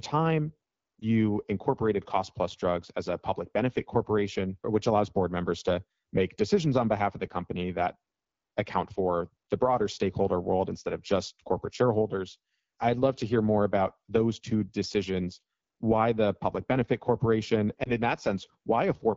time, you incorporated Cost Plus Drugs as a public benefit corporation, which allows board members to make decisions on behalf of the company that account for the broader stakeholder world instead of just corporate shareholders. I'd love to hear more about those two decisions why the public benefit corporation, and in that sense, why a for